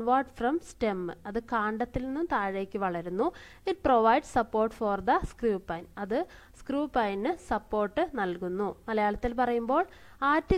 downward from stem അത് കാണ്ടത്തിൽ നിന്നും താഴേക്ക് വളരുന്നു it provide support for the screw pine അത് സ്ക്രൂ പൈനിന് സപ്പോർട്ട് നൽകുന്നു മലയാളത്തിൽ പറയുമ്പോൾ